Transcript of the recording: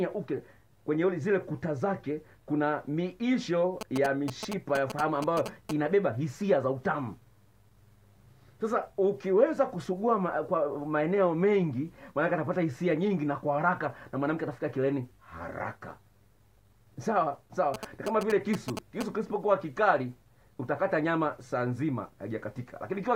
ya uke kwenye uli, zile kuta zake kuna miisho ya mishipa ya fahamu ambayo inabeba hisia za utamu. Sasa ukiweza kusugua ma, kwa maeneo mengi, mwanamke atapata hisia nyingi na kwa haraka, na mwanamke atafika kileni haraka sawa sawa kama vile kisu kisu kisipokuwa kikali utakata nyama saa nzima haijakatika lakini kiwa